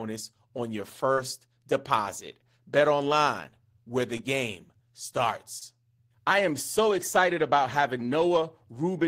bonus on your first deposit. BetOnline, where the game starts. I am so excited about having Noah Rubin